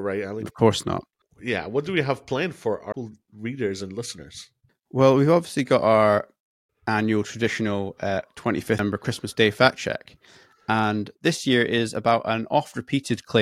right, Ali? Of course not. Yeah. What do we have planned for our faithful readers and listeners? Well, we've obviously got our annual traditional uh, 25th December Christmas Day fact check. And this year is about an oft repeated